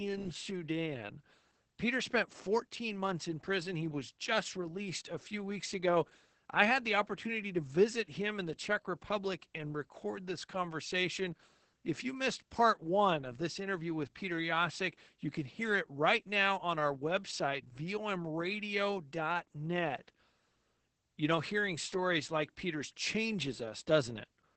in Sudan. Peter spent 14 months in prison. He was just released a few weeks ago. I had the opportunity to visit him in the Czech Republic and record this conversation. If you missed part one of this interview with Peter Jasek, you can hear it right now on our website, vomradio.net. You know, hearing stories like Peter's changes us, doesn't it?